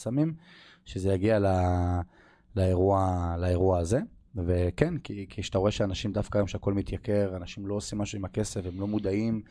חסמים, שזה יגיע ל... לאירוע, לאירוע הזה. וכן, כי כשאתה רואה שאנשים דווקא היום שהכל מתייקר, אנשים לא עושים משהו עם הכסף, הם לא מודעים.